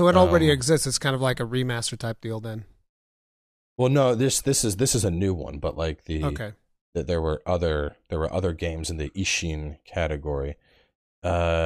it already um, exists. It's kind of like a remaster type deal then. Well, no this this is this is a new one, but like the okay. that there were other there were other games in the Ishin category. Uh,